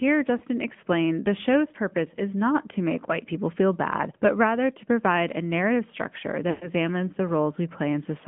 hear Justin explain, the show's purpose is not to make white people feel bad, but rather to provide a narrative structure that examines the roles we play in